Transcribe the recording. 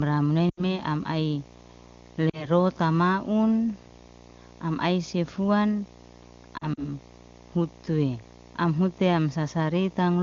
Amra munainime am ai lerota maun am ai sef huan am hutu'i, am hute am sasaritang